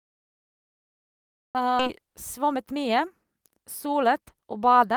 svømte mye, solet og bada.